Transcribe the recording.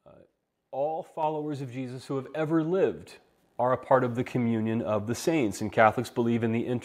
Uh, all followers of Jesus who have ever lived are a part of the communion of the saints, and Catholics believe in the